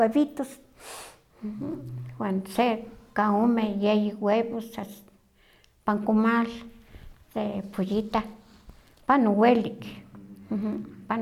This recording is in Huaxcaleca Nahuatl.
webitos, wan se ka ome yeyi webos ast- pan komal de ollita, pano welik